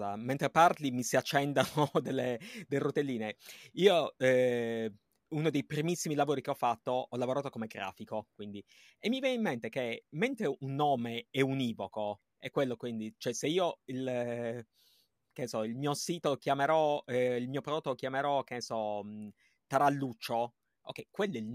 mentre parli mi si accendano delle, delle rotelline. Io... Eh, uno dei primissimi lavori che ho fatto, ho lavorato come grafico, quindi, e mi viene in mente che mentre un nome è univoco, è quello quindi, cioè se io il, che so, il mio sito chiamerò, eh, il mio prodotto chiamerò, che so, mm, Taralluccio, ok, quello è il